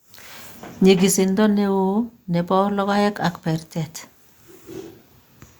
nyigiisindo ne oo ne bo logoek ak bertet